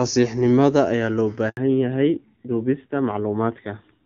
Fasiixnimada ayaa loo baahan yahay duubista macluumaadka.